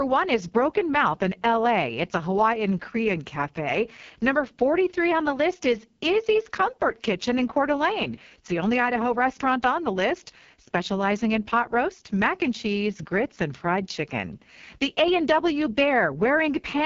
one is Broken Mouth in L.A., it's a Hawaiian Korean cafe. Number 43 on the list is Izzy's Comfort Kitchen in Coeur d'Alene. It's the only Idaho restaurant on the list, specializing in pot roast, mac and cheese, grits, and fried chicken. The A&W Bear wearing